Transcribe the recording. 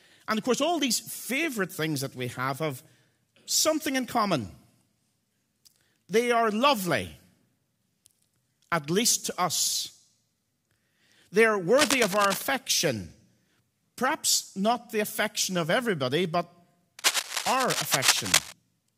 And of course, all these favorite things that we have have something in common. They are lovely, at least to us. They are worthy of our affection. Perhaps not the affection of everybody, but our affection.